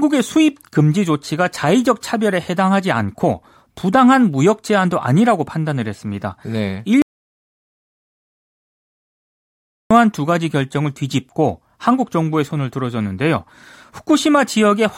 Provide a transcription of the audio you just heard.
수입 금지 조치가 자의적 차별에 해당하지 않고 부당한 무역 제한도 아니라고 판단을 했습니다. 네. 중요한 두 가지 결정을 뒤집고 한국 정부의 손을 들어줬는데요. 후쿠시마 지역의